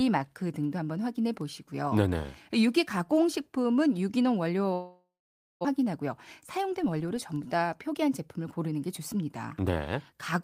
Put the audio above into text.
마크 등도 한번 확인해 보시고요. 네네. 유기 가공 식품은 유기농 원료 확인하고요. 사용된 원료를 전부 다 표기한 제품을 고르는 게 좋습니다. 네. 가공